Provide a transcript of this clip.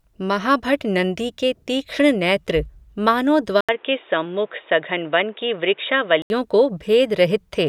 महाभट नंदी के तीक्ष्ण नैत्र, मानो द्वार के सम्मुख सघन वन की वृक्षा वलियों को भेद रहित थे